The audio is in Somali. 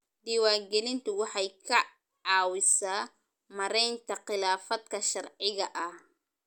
Diiwaangelintu waxay ka caawisaa maaraynta khilaafaadka sharciga ah.